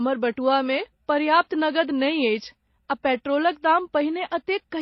हमर बटुआमे पर्याप्त नगद नहि अछि आ पेट्रोलक दाम पहिने एतेक